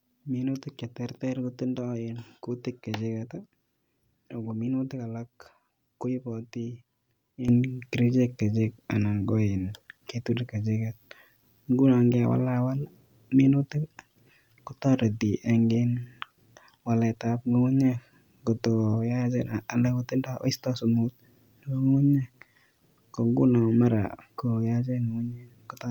Minutik che terter kotindoi minutik chechiket ako minutik alak koipoti kerichek chechi anan ko keturek chechiket. Nguno ngewalawal minutik kotoreti eng waletab ngungunyek ngotoko yachen andan kotindoi koisto sumut, ko nguno mara koyachen